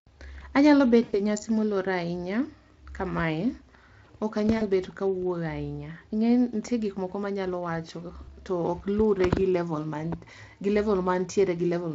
Anyalo bet e nyasi moluor ahinya kama e, okanyal bet kawuoyo ahinya. Ing'eni nitiere giko moko manyalo wacho, to ok lure gi level ma, gi level mantiere gi level